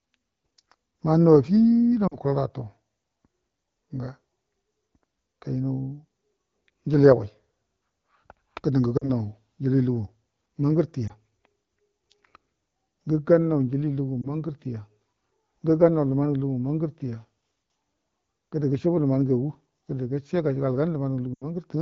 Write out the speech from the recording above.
mannau affido mukulauru hafto kainau iyiliaga gədə ngə gannau ujili lugu mangərrtəya-ngə gannan njili lugu mangərətəya ngə gannau luman ngə lugu mangərətəya gədə gəshubu luman ngagu gal gau luman mangərətə